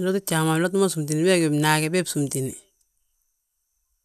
Blto bjaa ma bloti ma súmtini be gí bnaage, bee bsúmtini